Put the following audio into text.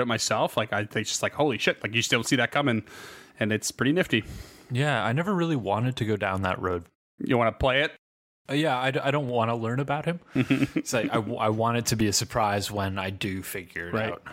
it myself, like I think just like, holy shit, like you still see that coming. And it's pretty nifty. Yeah, I never really wanted to go down that road. You want to play it? Uh, yeah, I d- I don't want to learn about him. it's like I, w- I want it to be a surprise when I do figure it right. out.